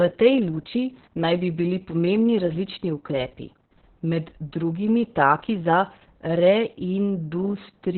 V tej luči naj bi bili pomembni različni ukrepi, med drugimi taki za